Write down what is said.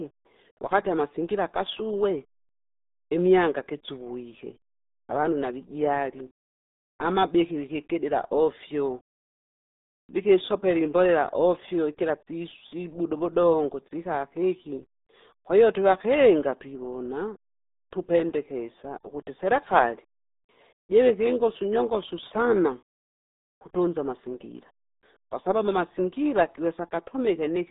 wakati amasingila gasuhwe, imianga gidzuwihe, avanu navijali, amabihi vigedela ofyo, ikeli sope limbolela ofyo, ikela dzisu dzibudu wudongo dziha hehi. Kwaiyo twevahenga twiwona, tupendekesa, uwuti selekali, jeve pingu su nyongosu sana, hutunza masingira, kwa sababu masingira giwesa gatumehe ni